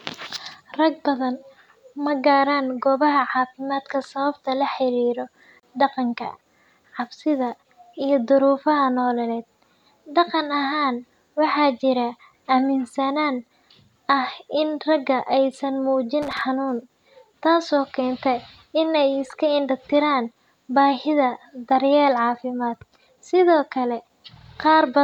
Rag badan ma gaaraan goobaha caafimaadka sababo la xiriira dhaqanka, cabsida, iyo duruufaha nololeed. Dhaqan ahaan, waxaa jira aaminsanaan ah in ragga aysan muujin xanuun, taasoo keenta in ay iska indha tiraan baahida daryeel caafimaad. Sidoo kale, qaar